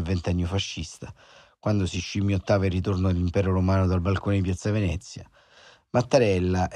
ventennio fascista, quando si scimmiottava il ritorno dell'impero romano dal balcone di Piazza Venezia, Mattarella